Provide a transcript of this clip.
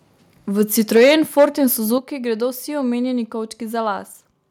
V citroen, ford in suzuki gredo vsi omenjeni kovčki za las.